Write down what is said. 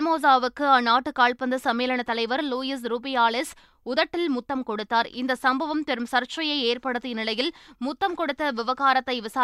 ஹெர்மோசாவுக்கு அந்நாட்டு கால்பந்து சம்மேளன தலைவர் லூயிஸ் ருபியாலிஸ் உதட்டில் முத்தம் கொடுத்தார் இந்த சம்பவம் பெரும் சர்ச்சையை ஏற்படுத்திய நிலையில் முத்தம் கொடுத்த விவகாரத்தை